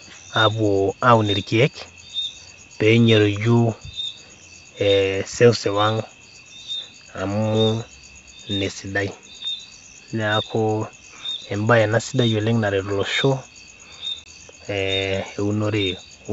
aun irkeek pee enyoriju seuseu ang amu ina esidai ,neeku embae sidai ena naret olosho eunore